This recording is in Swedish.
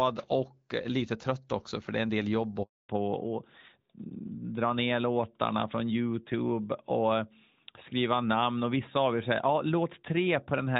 och lite trött också för det är en del jobb att på och dra ner låtarna från Youtube och skriva namn och vissa av er säger ja, låt tre på den